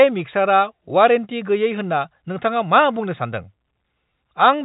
मिक्सारा warranty गैयै होन्ना नोंथाङा मा बुंनो सान्दों? आं